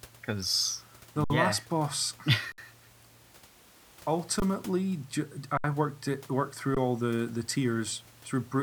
Because. the yeah. last boss. ultimately, I worked it, worked through all the, the tiers through brute